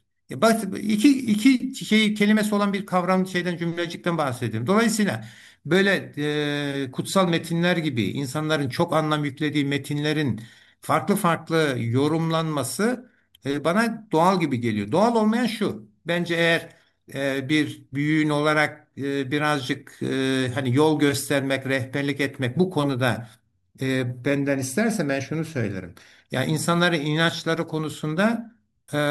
E bak iki, iki şey kelimesi olan bir kavram şeyden cümlecikten bahsediyorum. Dolayısıyla böyle e, kutsal metinler gibi insanların çok anlam yüklediği metinlerin farklı farklı yorumlanması e, bana doğal gibi geliyor. Doğal olmayan şu. Bence eğer e, bir büyüğün olarak e, birazcık e, hani yol göstermek, rehberlik etmek bu konuda e, benden isterse ben şunu söylerim. Yani insanların inançları konusunda e,